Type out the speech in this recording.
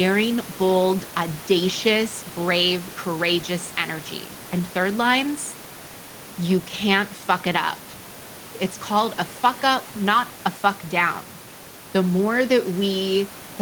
daring, bold, audacious, brave, courageous energy. And third lines, you can't fuck it up. It's called a fuck up, not a fuck down. The more that we